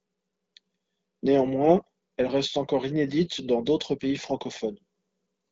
Néanmoins, elle reste encore inédite dans d'autres pays francophones.